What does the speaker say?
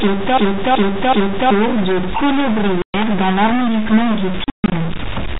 autour de Collobrières dans l'arrondissement de Toulon.